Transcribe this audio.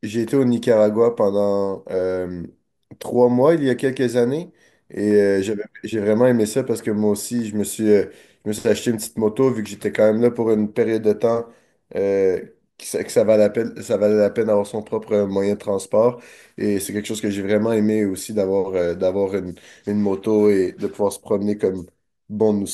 j'ai été au Nicaragua pendant euh, trois mois il y a quelques années et euh, j'avais- j'ai vraiment aimé ça parce que moi aussi, je me suis, euh, je me suis acheté une petite moto vu que j'étais quand même là pour une période de temps euh, que ça, que ça valait la peine, ça valait la peine d'avoir son propre moyen de transport et c'est quelque chose que j'ai vraiment aimé aussi d'avoir euh, d'avoir une, une moto et de pouvoir se promener comme bon nous